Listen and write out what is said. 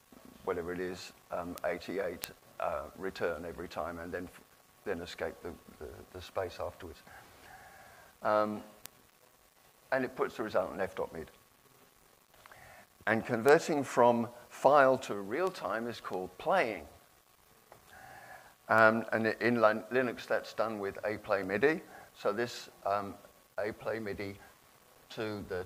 whatever it is, um, 88 uh, return every time and then, then escape the, the, the space afterwards. Um, and it puts the result in f dot mid. And converting from file to real time is called playing. Um, and in Linux, that's done with aplay MIDI. So this um, aplay MIDI to the